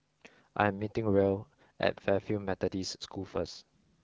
I am meeting Ruel at Fairfield Methodist School first